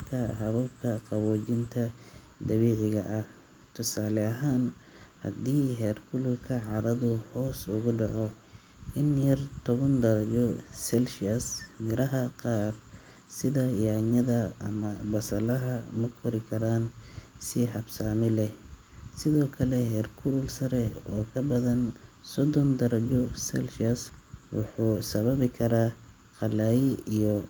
hababka qaboojinta dabiiciga ah. Tusaale ahaan, haddii heerkulka carradu hoos ugu dhaco in ka yar toban darajo Celsius, miraha qaar sida yaanyada ama basalaha ma kori karaan si habsami leh. Sidoo kale, heerkul sare oo ka badan sodon darajo Celsius wuxuu sababi karaa qallayl iyo